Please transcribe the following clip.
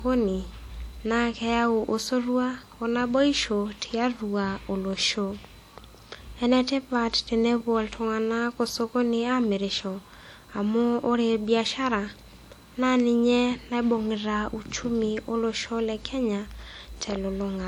osokoni naa keyau osotua onaboisho tiatua olosho. Enetipat tenewuo iltung'ana osokoni amirisho amu ore biashara naa ninye naibung'ita uchumi olosho le Kenya telulung'ata.